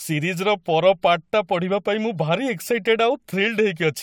ସିରିଜ୍‌ର ପର ପାର୍ଟ୍‌ଟା ପଢ଼ିବା ପାଇଁ ମୁଁ ଭାରି ଏକ୍‌ସାଇଟେଡ୍ ଆଉ ଥ୍ରୀଲ୍‌ଡ୍ ହେଇକି ଅଛି!